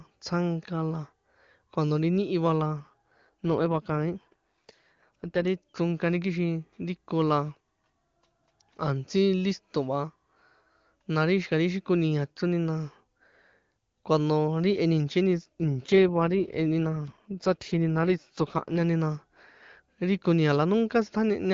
tsjanka, la cuando ri níhi va la nohe va kaín, ta ri chronkani kixin ri ko la a̱ntsí lísto̱ va, na ri xika̱ ri xi koni̱a̱ chroni na, cuando ri eni ìnchéni, ìnché va ri eni na sátji na ri tsokjahñani na ri koni̱a̱ la nunca tsitjañehña,